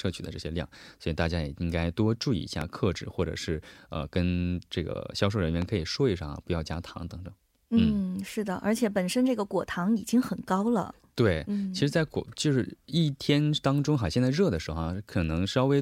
摄取的这些量，所以大家也应该多注意一下，克制或者是呃跟这个销售人员可以说一声啊，不要加糖。糖等等，嗯，是的，而且本身这个果糖已经很高了。对，其实，在果就是一天当中哈，现在热的时候啊，可能稍微